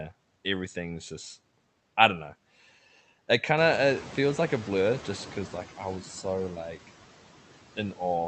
Everything's just, I don't know. It kind of feels like a blur just because, like, I was so, like, in awe